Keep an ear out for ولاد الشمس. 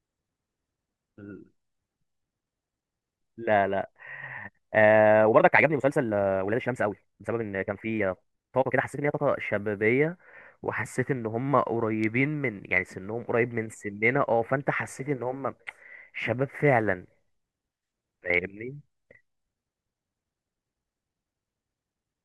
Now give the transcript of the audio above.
لا لا آه وبرضك عجبني مسلسل آه ولاد الشمس قوي بسبب ان كان في آه، طاقة كده حسيت ان هي طاقة شبابية وحسيت ان هم قريبين من يعني سنهم قريب من سننا اه فانت حسيت ان هم شباب فعلا فاهمني